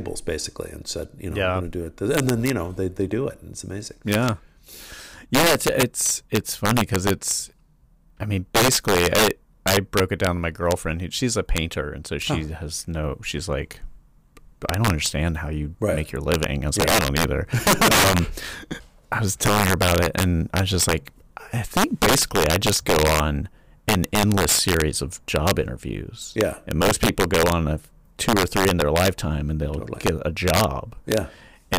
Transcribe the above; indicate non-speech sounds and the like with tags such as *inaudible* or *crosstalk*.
tables basically and said you know yeah. I'm going to do it and then you know they, they do it and it's amazing yeah yeah it's it's it's funny because it's I mean basically I I broke it down to my girlfriend she's a painter and so she oh. has no she's like I don't understand how you right. make your living I was yeah. like I don't either *laughs* um, I was telling her about it and I was just like I think basically I just go on an endless series of job interviews. Yeah. And most people go on a two or three in their lifetime and they'll totally. get a job. Yeah. And